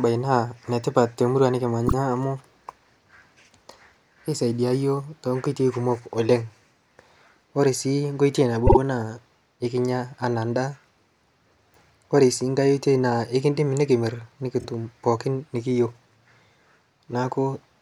bai naa netipat te murua nikimanya amuu keisaidia yioo tonkoitoi kumok oleng', kore sii nkoitei nabo naa ikinya ana ndaa, kore sii ngai oitei naa ikindim nikimirr nikitum pooki nikiyeu naaku